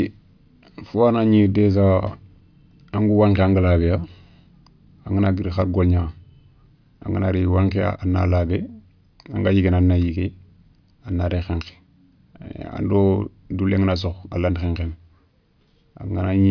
fo a na gni déjà anga wankhi anga labé angana guiri hari golgna angana ri wankhi ya a na labé, anga yiguéne ana yigué, a na daga khenkhe ando doulé ngana sokhou a lanta khenkhéné. ganagni